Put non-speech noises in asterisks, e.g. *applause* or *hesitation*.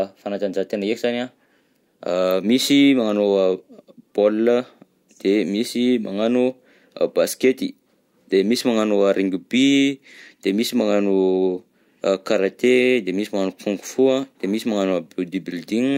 fanatanjahantena heky zany an, *hesitation* misy magnano baolina de misy magnano baskety de misy magnano a rungby, de misy magnano a karate de misy magnano kung-fu an de misy magnano body building,